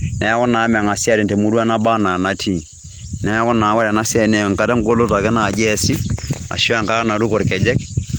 neeku naa meng'asi atem te murua nabaa na natii. Neeku naa ore ena siai naa enkata eng'oloto ake nai easi ashu enkata naruko irkejek,